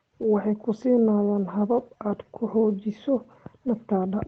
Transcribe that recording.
Waxay ku siinayaan habab aad ku xoojiso naftada.